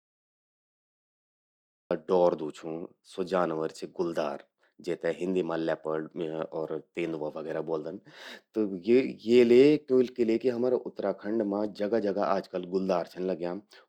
डौरदूं, स्वो चि गुलदार। जेते हिंदि मां लैपर्ड और तेंदुआ वगैरह ब्वोलदन। त ये ले..किले कि हमरा उत्तराखंड मां जगा-जगा आजकल गुलदार छिन लग्यां।